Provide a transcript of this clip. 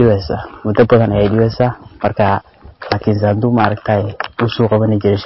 dibeysa, mudo badan ayeey dibeysa, lakinse hadii uu hore usoo qabani jire